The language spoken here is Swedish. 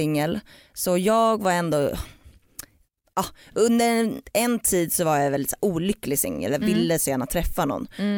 singel så jag var ändå ja, under en, tid så var jag väldigt olycklig singel, jag mm. ville så gärna träffa någon. Mm.